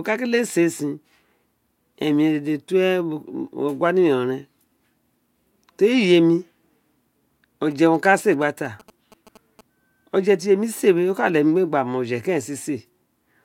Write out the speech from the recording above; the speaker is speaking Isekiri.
ko owun a kele si ee sin eml ro dede to ogua ni yon ren tori oye mr oje owun o ka sl ee gba ta oje tr iyemi si ee gba taa we o ka reghe mi gbe ma ofe sl se